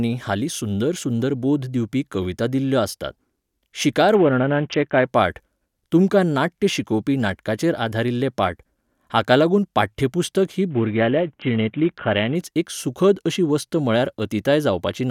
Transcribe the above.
हालीं सुंदर सुंदर बोध दिवपी कविता दिल्ल्यो आसतात. शिकार वर्णनांतचे कांय पाठ, तुमकां नाट्य शिकोवपी नाटकाचेर आदारिल्ले पाठ, हाका लागून पाठ्य पुस्तक ही भुरग्याल्या जिणेंतली खऱ्यांनीच एक सुखद अशी वस्त म्हळ्यार अतिताय जावपाची ना